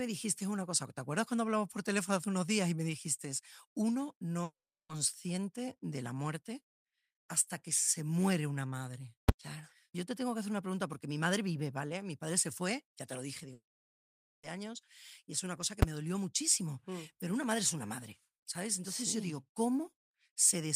me dijiste una cosa, ¿te acuerdas cuando hablamos por teléfono hace unos días y me dijiste, uno no consciente de la muerte hasta que se muere una madre? Claro. Yo te tengo que hacer una pregunta porque mi madre vive, ¿vale? Mi padre se fue, ya te lo dije, digo, años y es una cosa que me dolió muchísimo, mm. pero una madre es una madre, ¿sabes? Entonces yo digo, ¿cómo se